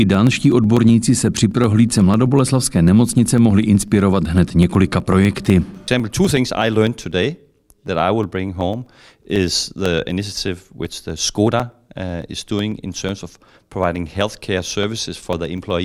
dánští odborníci se při prohlídce Mladoboleslavské nemocnice mohli inspirovat hned několika projekty. Example, two things I learned today that I will bring home is the initiative which the Skoda uh, is doing in terms of providing healthcare services for the employees.